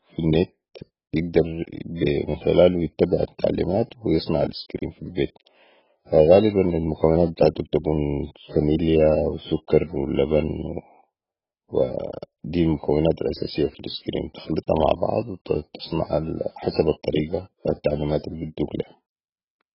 في النت يقدر من خلال يتبع التعليمات ويصنع الايسكريم في البيت غالباً المكونات بتاعتو بتكون فنليا وكسر ولبن دي المكونات الأساسية في الايسكريم تخلطا مع بعض وتصنع حسب الطريقه والتعليمات البدوك ليها